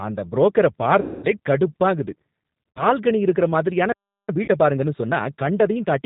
அந்த புரோக்கர பார்த்தாலே கடுப்பாகுது. பால்கனி இருக்குற மாதிரியான வீட்ட பாருங்கனு சொன்னா கண்டதையும் காட்டி